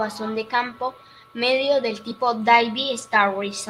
ecuación de campo medio del tipo Davey-Stewartson.